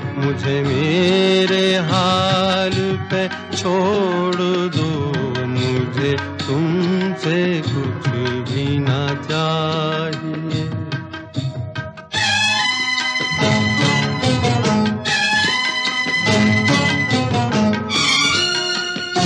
मुझे मेरे हाल पे छोड़ दो मुझे तुमसे